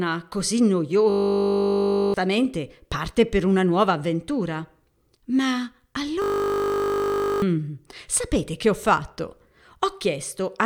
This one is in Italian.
così noiosa giustamente parte per una nuova avventura. Ma allora? Hmm, sapete che ho fatto? Ho chiesto a